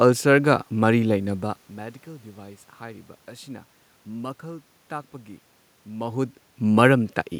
ꯑꯜꯁꯔꯒ ꯃꯔꯤ ꯂꯩꯅꯕ medical device ꯍꯥꯢꯔꯤꯕ ꯑꯁꯤꯅ ꯃꯈꯜ ꯇꯥꯛꯄꯒꯤ ꯃꯍꯨꯠ ꯃꯔꯝ ꯇꯥꯛꯢ꯫